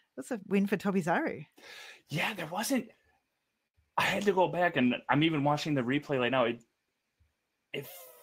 That's a win for Tobizaru. Yeah, there wasn't. I had to go back, and I'm even watching the replay right now. It it